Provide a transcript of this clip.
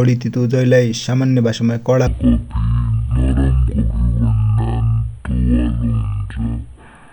बडी तितो जैलाइ सामान्य भासा माइ कडा कफि नरम कफि भन्डान तो वालो हुन्छ।